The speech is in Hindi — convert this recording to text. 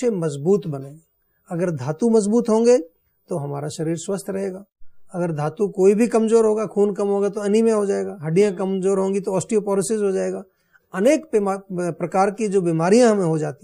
मजबूत बने अगर धातु मजबूत होंगे तो हमारा शरीर स्वस्थ रहेगा अगर धातु कोई भी कमज़ोर होगा खून कम होगा तो अनिमिया हो जाएगा हड्डियाँ कमज़ोर होंगी तो ऑस्टियोपोरोसिस हो जाएगा अनेक प्रकार की जो बीमारियाँ हमें हो जाती